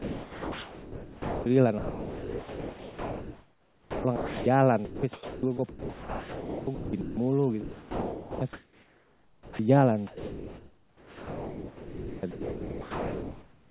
terus gitu kan. Tapi alhamdulillah namanya kita cita-cita kan, kadang kalau ngasih jalan, tapi sempet juga gue prostasi itu kan, kok gue gini mulu gitu, tapi alhamdulillah ngasih jalan sih gitu. Sampai sekarang nih, dikerjaan gue yang sekarang nih,